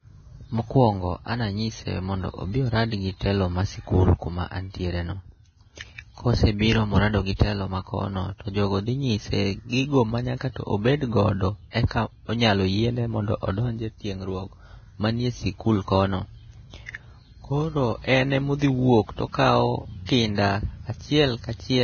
Mokwongo ananyise mondo obi orad gi telo ma sikul kuma antiere no. Kosebiro morado gi telo ma kono to jogo dhi nyise gigo ma nyaka to obed godo, eka onyalo yiene mondo odonje tiegruok manie sikul kono. Koro en emo dhiwuok tokawo kinda achiel kachiel